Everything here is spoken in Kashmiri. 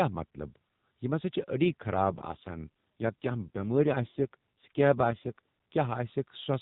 مطلب یم ہسا چھِ أڈۍ خراب آسن یا کانٛہہ بیمٲرۍ آسٮ۪ک سِکیب آسٮ۪ک کیٚاہ آسیٚکھ سُہ